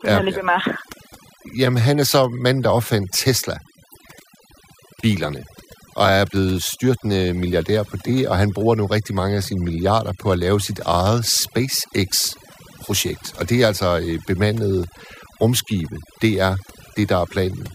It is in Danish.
er... Ikke med mig. Jamen, han er så manden, der opfandt Tesla. Bilerne og er blevet styrtende milliardær på det, og han bruger nu rigtig mange af sine milliarder på at lave sit eget SpaceX-projekt. Og det er altså øh, bemandede rumskibe. Det er det, der er planen.